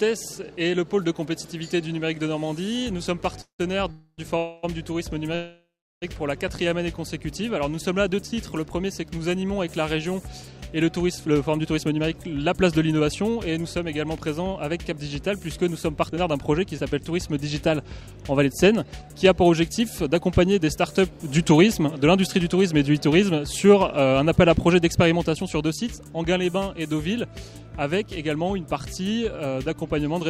TES est le pôle de compétitivité du numérique de Normandie. Nous sommes partenaires du Forum du tourisme numérique pour la quatrième année consécutive. Alors nous sommes là à deux titres. Le premier, c'est que nous animons avec la région et le, tourisme, le Forum du tourisme numérique la place de l'innovation. Et nous sommes également présents avec Cap Digital puisque nous sommes partenaires d'un projet qui s'appelle Tourisme Digital en Vallée de Seine, qui a pour objectif d'accompagner des startups du tourisme, de l'industrie du tourisme et du e-tourisme sur euh, un appel à projet d'expérimentation sur deux sites, en les bains et Deauville avec également une partie euh, d'accompagnement de